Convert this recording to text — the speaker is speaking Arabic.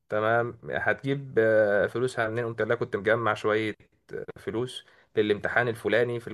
تمام هتجيب آه، فلوسها منين قمت قايل لها كنت مجمع شوية فلوس للامتحان الفلاني في